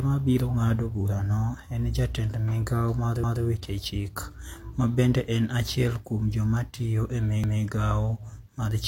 ma biro ng'ado burano en jatend migao mar Weche Chik, ma bende en achiel kuom joma tiyo e Migawo mar